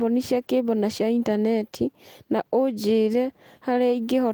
cia cable na cia intaneti na ũnjĩrie harĩa ingĩhota